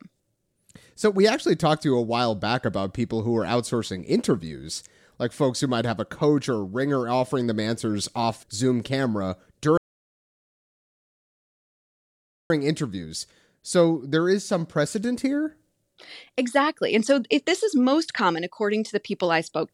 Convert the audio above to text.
So, we actually talked to you a while back about people who are outsourcing interviews like folks who might have a coach or a ringer offering them answers off Zoom camera during interviews. So there is some precedent here? Exactly. And so if this is most common, according to the people I spoke